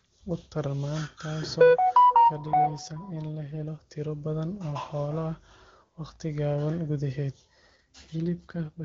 u tarmaan, taasoo ka dhigaysa in la helo tiro badan oo xoolo ah waqti gaaban gudaheed. Hilibka